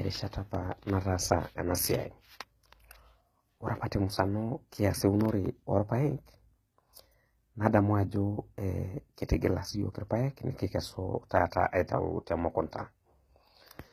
erishata apa nataasa enasiai ,ore apa temusano kiasi eunoto orpaek, nadamu ajo kitigila siyiok irpaek nikikesu temukunda